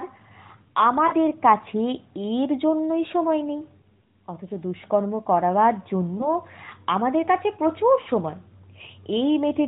আমাদের কাছে এর জন্যই সময় নেই অথচ দুষ্কর্ম করাবার জন্য আমাদের কাছে প্রচুর সময় এই মেটেরিয়াল